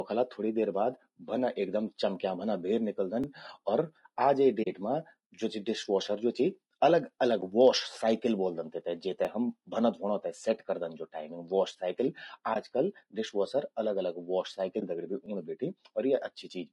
द्योखला थोड़ी देर बाद भन्ना एकदम चमक्यां भन्ना भेर निकलदन। और आजे डेट मां ज् चि डिशवॉशर ज्वो चि अलग अलग वॉश साइकिल ब्वोलदन तेते, जेते हम भन्ना ध्वोणों ते सेट करदन ज्वो टाइम, वॉश साइकिल। आजकल डिशवॉशर अलग अलग वॉश साइकल दगड़ि ऊंण बेठीन। अर या अच्छि चीज भि